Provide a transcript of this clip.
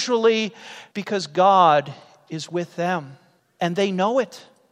usually because God is with them and they know it.